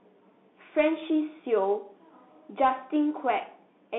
Francis Seow Justin Quek